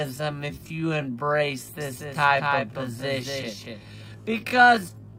if you embrace this type of position? Because